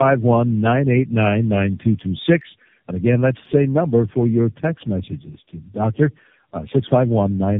651 989 9226. And again, that's the same number for your text messages to the doctor, uh, 651